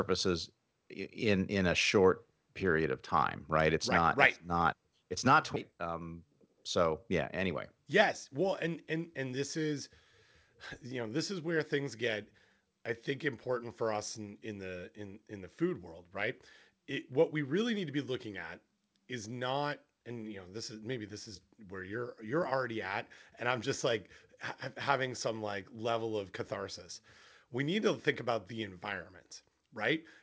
surfaces in in a short period of time, right? It's right, not right. It's not it's not right? Um, so yeah. Anyway. Yes. Well, and and and this is, you know, this is where things get, I think, important for us in in the in in the food world, right? It, what we really need to be looking at is not and you know this is maybe this is where you're you're already at and i'm just like ha- having some like level of catharsis we need to think about the environment right